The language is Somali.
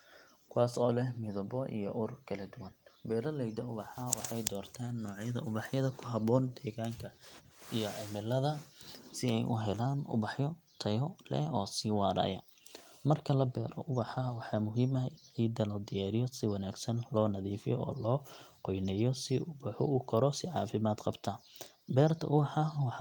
kuwaas oo leh midabbo iyo ur kala duwan. Beeraleyda ubaxa waxay doortaan noocyada ubaxyada ku habboon deegaanka iyo cimilada si ay u helaan ubax tayo leh oo sii waaraya. Marka la beero ubaxa, waxaa muhiim ah in ciidda la diyaariyo si wanaagsan, loo nadiifiyo oo loo qoyneeyo si ubaxu u koro si caafimaad qabta. Beerta ubaxa waxaa